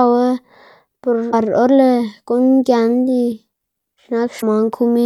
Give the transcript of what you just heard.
lëꞌwu por par or lëꞌ guꞌn giend i x̱iꞌk nak man komid